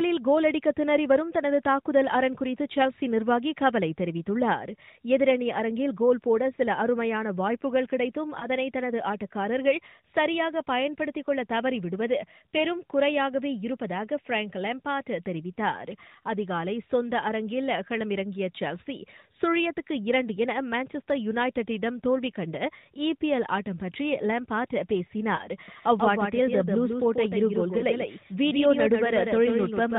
கோல் அடிக்க திணறி வரும் தனது தாக்குதல் அரண் குறித்து செல்சி நிர்வாகி கவலை தெரிவித்துள்ளார் எதிரணி அரங்கில் கோல் போட சில அருமையான வாய்ப்புகள் கிடைத்தும் அதனை தனது ஆட்டக்காரர்கள் சரியாக பயன்படுத்திக் கொள்ள தவறிவிடுவது பெரும் குறையாகவே இருப்பதாக பிராங்க் லெம்பாட் தெரிவித்தார் அதிகாலை சொந்த அரங்கில் களமிறங்கிய செல்சி சுழியத்துக்கு இரண்டு என மான்செஸ்டர் யுனைடெட்டிடம் தோல்வி கண்டு இபிஎல் ஆட்டம் பற்றி லெம்பாட் பேசினார் அவ்வாட்டத்தில் த ப்ளூஸ் போட்ட இரு கோல்களை வீடியோ நடுவர் தொழில் தொழில்நுட்பம்